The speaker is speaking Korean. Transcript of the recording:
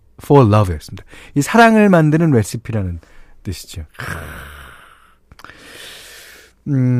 for Love 였습니다. 이 사랑을 만드는 레시피라는 뜻이죠. 음,